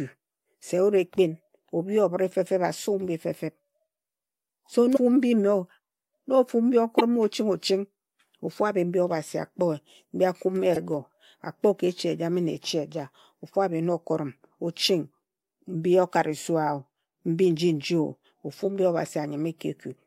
se wut ekhin. Obhi obhre fefeb a su mbi fefeb. So ofu mbi me o na ofu mbi okorom oching oching, ofu abhi mbi Obhasi a kpoe, mbi akumi ye ego, a kpo ka echi ejame na echi eja, ofu abhi na okorm oching mbi okabarisuao, mbi nji nji o, ofu mbi Obhasi anyime ka eku